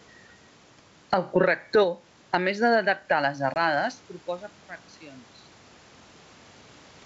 El corrector, a més de detectar les errades, proposa correccions.